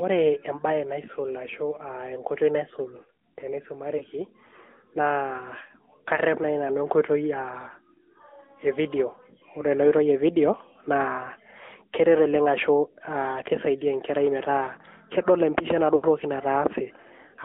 ore ebae naisul ashu, enkoitoi naisul teneisumareki, naa karep naaji nanu enkoitoi e video ore ena oitoi e video naa keret enkerai metaa kedol empisha enaduo toki naatese.